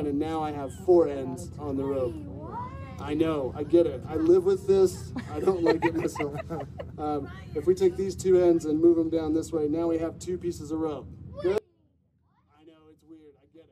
and now I have four ends on the rope. I know, I get it. I live with this. I don't like it myself. Um, if we take these two ends and move them down this way, now we have two pieces of rope. Good?